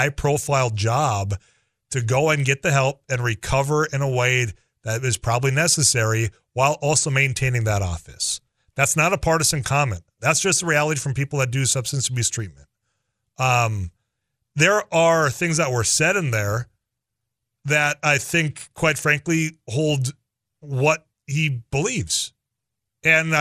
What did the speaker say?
profile job to go and get the help and recover in a way that is probably necessary while also maintaining that office. That's not a partisan comment. That's just the reality from people that do substance abuse treatment. Um, there are things that were said in there that I think, quite frankly, hold what he believes. And I